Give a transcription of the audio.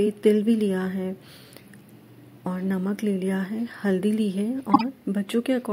तिल भी लिया है और नमक ले लिया है हल्दी ली है और बच्चों के